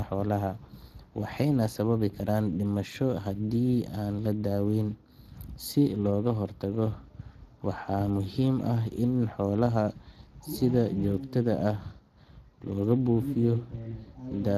xoolaha, waxayna sababi karaan dhimasho haddii aan la daweyn. Si looga hortago, waxaa muhiim ah in xoolaha sida joogtada ah loogu buufiyo